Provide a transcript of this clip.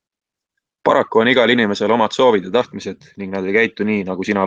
Paraku on igal inimesel omad soovid ja tahtmised ning nad ei käitu nii, nagu sina